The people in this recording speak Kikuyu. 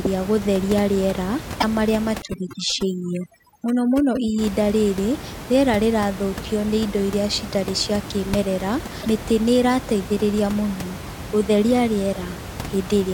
gũtheria rĩera marĩa matũrigicĩirie. Mũno mũno ihinda rĩrĩ, rĩera rĩrathũkio nĩ indo iria citarĩ cia kĩmerera, mĩtĩ nĩ ĩrateithereria mũno gũtheria rĩera hĩndĩ ĩrĩa